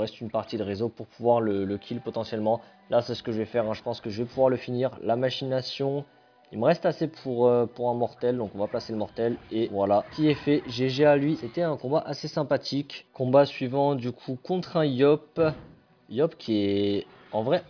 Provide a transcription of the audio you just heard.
reste une partie de réseau pour pouvoir le, kill potentiellement. Là, c'est ce que je vais faire. Hein. Je pense que je vais pouvoir le finir. La machination, il me reste assez pour, euh, pour un mortel, donc on va placer le mortel. Et voilà, qui est fait. GG à lui. C'était un combat assez sympathique. Combat suivant, du coup, contre un Yop. Yop qui est en vrai